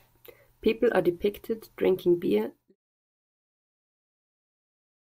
People are depicted drinking beer, listening to music, flirting,